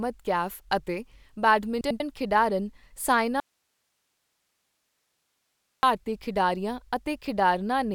ਕੈਫ਼ ਅਤੇ ਬੈਡਮਿੰਟਨ ਖਿਡਾਰਨ ਸਾਇਨਾ ਭਾਰਤੀ ਖਿਡਾਰੀਆਂ ਅਤੇ ਖਿਡਾਰਨਾਂ ਨੇ